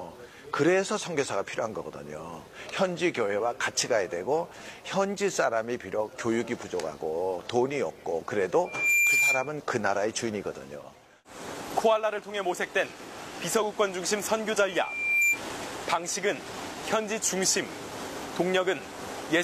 그래서 선교사가 필요한 거거든요. 현지 교회와 같이 가야 되고 현지 사람이 비록 교육이 부족하고 돈이 없고 그래도 그 사람은 그 나라의 주인이거든요. 코알라를 통해 모색된 비서국권 중심 선교자 이야. 방식은 현지 중심, 동력은